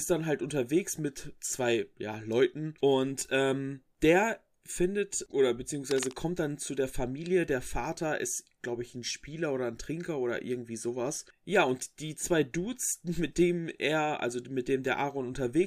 ist dann halt unterwegs mit zwei ja, Leuten und ähm, der findet oder beziehungsweise kommt dann zu der Familie. Der Vater ist, glaube ich, ein Spieler oder ein Trinker oder irgendwie sowas. Ja, und die zwei Dudes, mit dem er, also mit dem der Aaron unterwegs